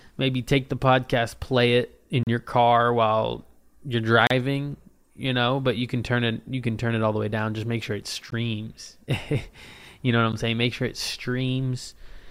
maybe take the podcast, play it in your car while you're driving. You know, but you can turn it. You can turn it all the way down. Just make sure it streams. you know what I'm saying? Make sure it streams.